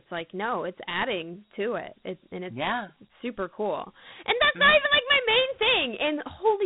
it's like no it's adding to it, it and it's yeah it's super cool and that's mm-hmm. not even like main thing. And holy